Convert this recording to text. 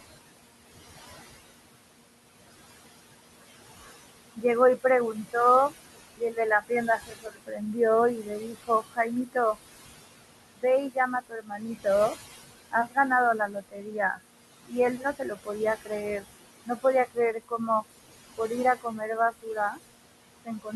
Llegó y preguntó, y el de la tienda se sorprendió y le dijo, Jaimito, ve y llama a tu hermanito, has ganado la lotería. Y él no se lo podía creer, no podía creer cómo por ir a comer basura se encontró